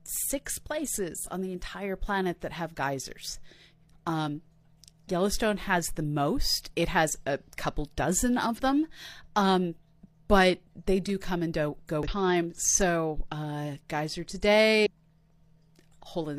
six places on the entire planet that have geysers. Um, Yellowstone has the most. It has a couple dozen of them, um, but they do come and do- go time. So, uh, Geyser today, hole in the